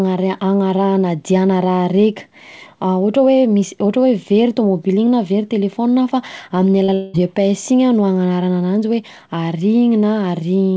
hanar- hanarahana degna raha raiky, ohatra hoe misy, ohaatra hoe very tomobilina iny na very telefaonina fa amin'ny alalan'ny GPS iny no anagnaragna ananjy hoe: ary iny an ary iny.